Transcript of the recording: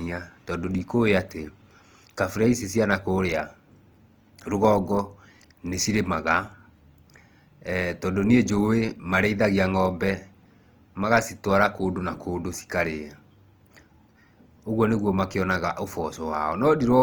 tondũ ndikũũĩ atĩ kabira ici cia nakũrĩa rũgongo nĩ cirĩmaga. Tondũ niĩ njũĩ marĩithagia ng'ombe magacitwara kũndũ na kũndũ cikarĩa. Ũguo nĩguo makĩonaga ũboco wao. No ndiroĩ